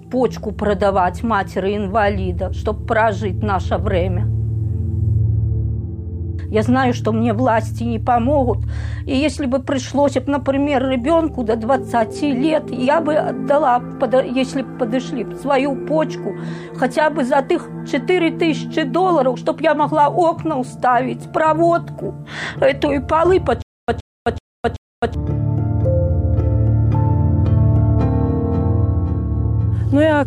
почку продавать матери инвалида, чтобы прожить наше время. Я знаю, что мне власти не помогут. И если бы пришлось, например, ребенку до 20 лет, я бы отдала, если бы подошли, свою почку хотя бы за тых 4 тысячи долларов, чтобы я могла окна уставить, проводку эту и полы починить. Ну я